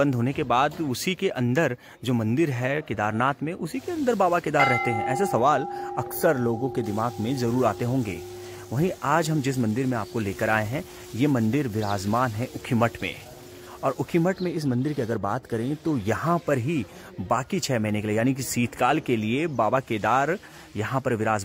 बंद होने के बाद उसी के अंदर जो मंदिर है केदारनाथ में उसी के अंदर बाबा केदार रहते हैं ऐसे सवाल अक्सर लोगों के दिमाग में ज़रूर आते होंगे वहीं आज हम जिस मंदिर में आपको लेकर आए हैं ये मंदिर विराजमान है उखीमठ में और उखीमठ में इस मंदिर की अगर बात करें तो यहाँ पर ही बाकी छः महीने के लिए यानी कि शीतकाल के लिए बाबा केदार यहाँ पर विराजमान